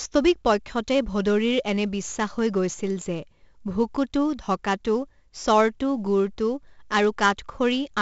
বাস্তবিক পক্ষতে ভদৰীৰ এনে বিশ্বাস হৈ গৈছিল যে ভুকুটো ঢকাটো চৰতো গোৰটো আৰু কাঠখৰি